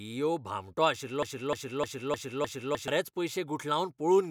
E. O. भामटो आशिल्लो बरेच पयशे गुठलावन पळून